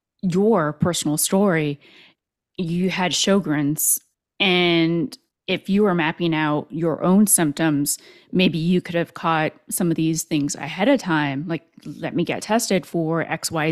your personal story. You had Sjogren's, and if you were mapping out your own symptoms, maybe you could have caught some of these things ahead of time, like let me get tested for XYZ,